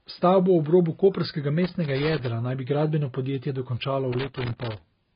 Stavbo ob robu koprskega mestnega jedra naj bi gradbeno podjetje dokončalo v letu in pol.